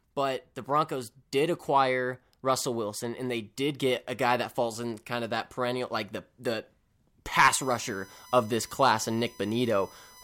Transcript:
but the Broncos did acquire Russell Wilson, and they did get a guy that falls in kind of that perennial, like the the pass rusher of this class, and Nik Bonitto, who